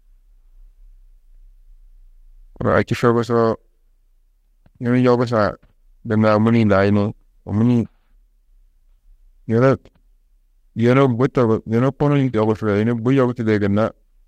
lôko ači togusoo yunu yogusã gunna ômuri-ĩ hi layini, ômuri-ĩ yunu, yunu bui togus, yunu kunu yogusi, yunu bui yogusudê gunna